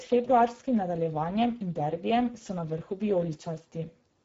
februarskim nadaljevanjem in derbijem so na vrhu vijoličasti.